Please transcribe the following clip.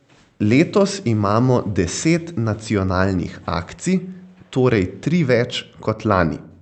Letos imamo deset nacionalnih akcij, torej tri več kot lani.